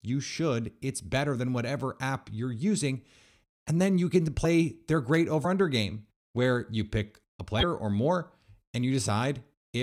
you should. It's better than whatever app you're using. And then you can play their great over under game where you pick a player or more and you decide